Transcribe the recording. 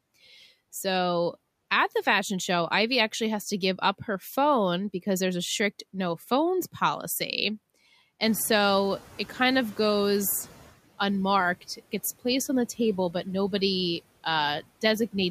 So at the fashion show, Ivy actually has to give up her phone because there's a strict no phones policy. And so it kind of goes unmarked, gets placed on the table, but nobody uh, designates